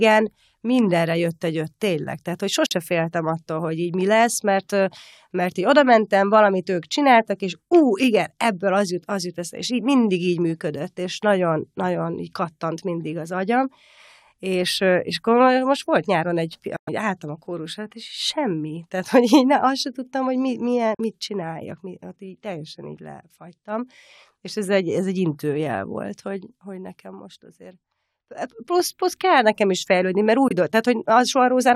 régen mindenre jött egy öt, tényleg. Tehát, hogy sose féltem attól, hogy így mi lesz, mert, mert így oda mentem, valamit ők csináltak, és ú, igen, ebből az jut, az jut és így mindig így működött, és nagyon, nagyon így kattant mindig az agyam, és, és akkor most volt nyáron egy, amíg álltam a kórus előtt, és semmi. Tehát, hogy így ne, azt sem tudtam, hogy mi, milyen, mit csináljak, mi, hát így teljesen így lefagytam. És ez egy, ez egy intőjel volt, hogy, hogy nekem most azért hát plusz, plusz kell nekem is fejlődni, mert új dolog. Tehát, hogy az soha Rózának